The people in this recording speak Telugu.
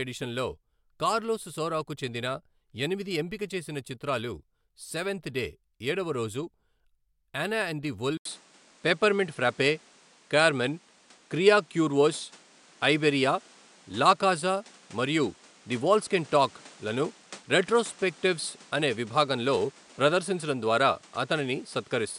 ఎడిషన్లో కార్లోస్ సౌరాకు చెందిన ఎనిమిది ఎంపిక చేసిన చిత్రాలు సెవన్త్ డే ఏడవ రోజు, Anna and the wolves, peppermint frappe, Carmen, Cria Cuervos, Iberia, La Caza మరియు ది వాల్స్ కెన్ టాక్ లను రెట్రోస్పెక్టివ్స్ అనే విభాగంలో ప్రదర్శించడం ద్వారా అతనిని సత్కరిస్తుంది.